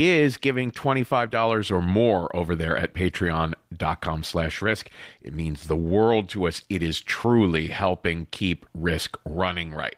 is giving $25 or more over there at patreon.com slash risk. It means the world to us. It is truly helping keep risk running right